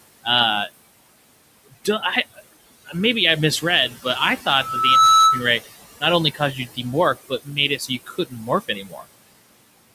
uh, do, I maybe I misread, but I thought that the anti-morphing ray not only caused you to demorph, but made it so you couldn't morph anymore.